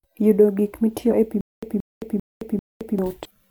Yudo gik mitiyogo e pimo yot.